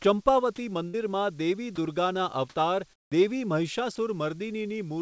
ચંપાવતી મંદિરમાં દેવી દુર્ગાના અવતાર, દેવી મહિસાસુરમર્દિનીની